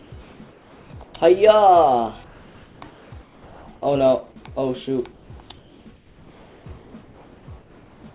Hiya. Oh no. Oh shoot.